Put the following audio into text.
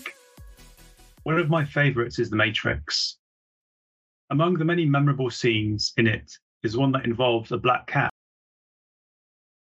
One of my favourites is The Matrix. Among the many memorable scenes in it is one that involves a black cat